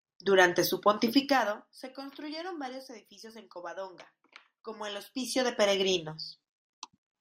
Durante su pontificado se construyeron varios edificios en Covadonga, como el hospicio de peregrinos.